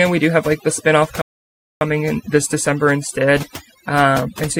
we do have like the spinoff coming in this december instead um, and so